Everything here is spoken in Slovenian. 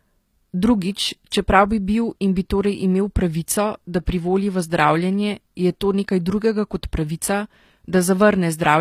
Drugič, čeprav bi bil in bi torej imel pravico, da privoli v zdravljenje, je to nekaj drugega kot pravica, da zavrne